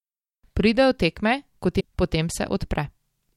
Pridejo tekme, ko potem se odpre.